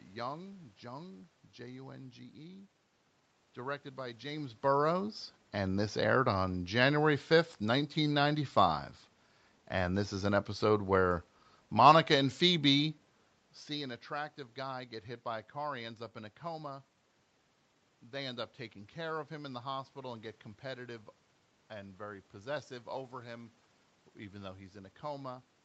Young, Jung, J U N G E, directed by James Burrows, and this aired on January 5th, 1995. And this is an episode where Monica and Phoebe see an attractive guy get hit by a car. He ends up in a coma. They end up taking care of him in the hospital and get competitive and very possessive over him, even though he's in a coma.